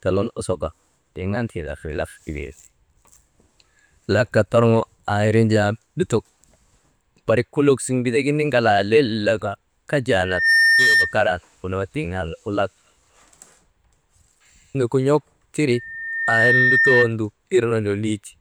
talun osoka tiŋ an hilaf hilaf irinti laga torŋo aa irin jaa lutok barik ulok suŋun mbitegin ner ŋalaa lel laka kajjaanan mbuyoka karan drufunoo tiŋ an ulak, ndukun̰ok tiri aa irnu lutoo nduk irnu lolii ti.